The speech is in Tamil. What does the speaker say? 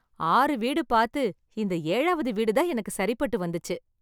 ஆறு வீடு பார்த்து, இந்த ஏழாவது வீடு தான் எனக்கு சரிப்பட்டு வந்துச்சு